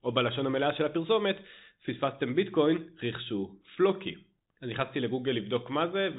או בלשון המלאה של הפרסומת, פספסתם ביטקוין, רכשו פלוקי. אז נכנסתי לגוגל לבדוק מה זה